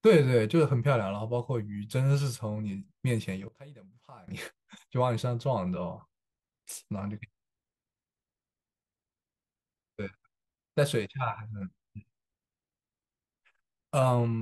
对对，就是很漂亮，然后包括鱼真的是从你面前游，它一点不怕你，就往你身上撞，你知道吗？然后就对，在水下，嗯，